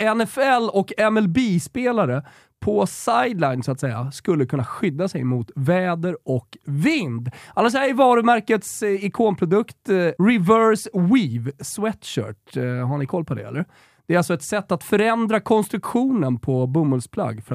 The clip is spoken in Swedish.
NFL och MLB-spelare på sideline så att säga skulle kunna skydda sig mot väder och vind. Annars är varumärkets eh, ikonprodukt eh, Reverse Weave Sweatshirt. Eh, har ni koll på det eller? Det är alltså ett sätt att förändra konstruktionen på bomullsplagg för